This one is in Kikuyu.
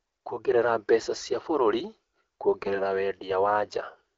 kuongerera mbeca cia bũrũri kũgerera wendia wa nja.